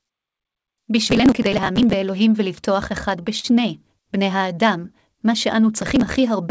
בשבילנו, כדי להאמין באלוהים ולבטוח אחד בשני, בני האדם, מה שאנו צריכים הכי הרבה